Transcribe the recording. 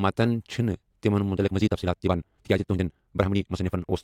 متن چھِنہٕ تِمَن متعلق مزیٖد تفصیلات دِوان، تِکیازِ تہنٛدٮ۪ن برہمنی مصنِفن اوس